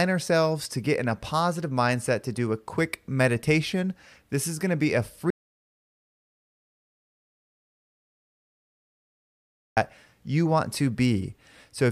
ourselves to get in a positive mindset to do a quick meditation. This is going to be a frequency that you want to be. So, if